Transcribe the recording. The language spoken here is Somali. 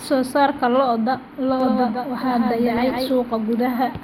Wax-soo-saarka lo'da lo'da waxaa dayacay suuqa gudaha.